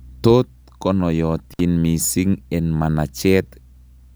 Tot konoiyotin mising' eng' manacheet